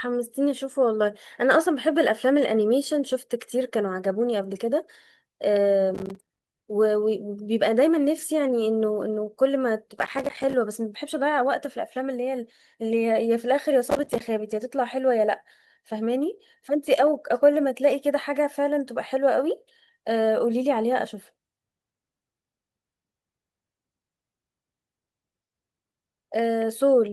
حمستيني اشوفه والله انا اصلا بحب الافلام الانيميشن شفت كتير كانوا عجبوني قبل كده أم، و- و- وبيبقى دايما نفسي يعني انه انه كل ما تبقى حاجه حلوه بس ما بحبش اضيع وقت في الافلام اللي هي اللي هي هي في الاخر يا صابت يا خابت يا تطلع حلوه يا لا فاهماني فانت او كل ما تلاقي كده حاجه فعلا تبقى حلوه قوي قولي لي عليها اشوفها أه سول